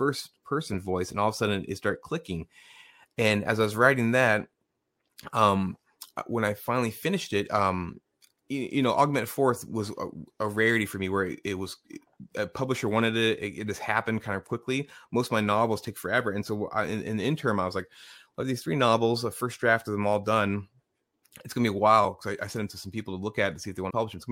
first person voice, and all of a sudden it started clicking. And as I was writing that, um, uh, when I finally finished it, um, you, you know, Augment Fourth was a, a, rarity for me where it, it, was a publisher wanted it, it, it just happened kind of quickly. Most of my novels take forever, and so I, in, in, the interim, I was like, well, these three novels, the first draft of them all done. It's gonna be a while because I, I sent them to some people to look at to see if they want publish. It. It's gonna